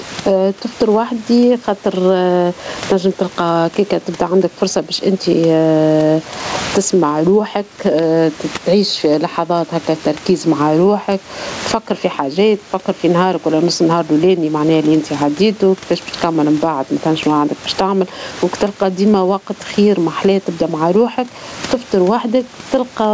، تفطر وحدي خاطر تنجم تلقى هكاكا تبدى عندك فرصة باش انتي تسمع لروحك ، تعيش لحظات تركيز مع روحك ، تفكر في حاجات ، تفكر في نهارك ولا نص نهار لولاني لي أنت تعديتو ، باش تكمل من بعد مثلا وش عندك تعمل ، وتلقى ديما وقت خير محلاه تبدى مع روحك ، تفطر وحدك تلقى